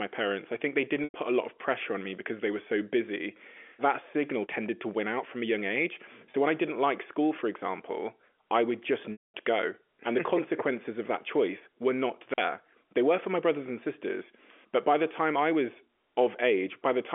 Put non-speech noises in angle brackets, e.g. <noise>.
my parents. I think they didn't put a lot of pressure on me because they were so busy. That signal tended to win out from a young age. So when I didn't like school, for example, I would just not go. And the <laughs> consequences of that choice were not there. They were for my brothers and sisters. But by the time I was of age, by the time